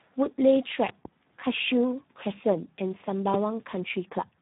Woodleigh Track Cashew Crescent and Sembawang Country Club